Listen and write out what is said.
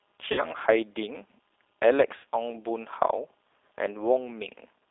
Chiang Hai Ding Alex Ong Boon Hau and Wong Ming